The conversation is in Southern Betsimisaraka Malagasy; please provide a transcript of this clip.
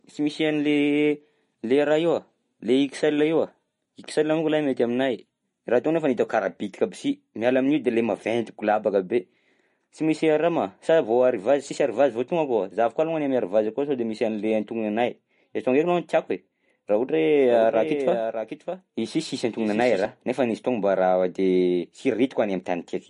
sy misy an'le le raha io a? Le XL io a? XL manko lahy mety aminahy, raha toy nefa hitako karaha bitika aby si, miala amin'io de le maventy golabaka be. Sy misy araha ma? Sa vao arivazy, sisy arivazy vao tonga akao? Zahavo koa alongany amin'ny arivazy akao sao de misy an'le antognona anahy, izy toy ndraika aloha tiako e raha ohatra hoe araha aketo fa izy si sisy antognona anahy raha nefany izy tony mba raha de siriritiko any amin'ny tany tiaka